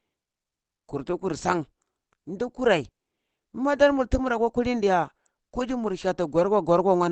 kurtu kur san ndu kurai madar mur tu mura kwa kulini diya, kuji mur hyati gorko gorko nwa